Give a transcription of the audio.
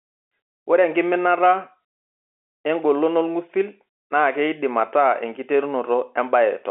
Ore enkiminata engolon olng'usil naaa keidim ataa enkiterunoto embae